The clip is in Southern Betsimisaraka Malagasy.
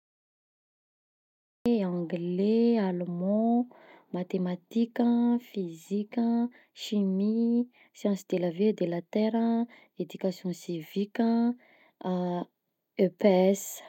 anglais, allemand, mathematika an, fizika, chimie, sciences de la vie et de la terre an, education civique an, EPS.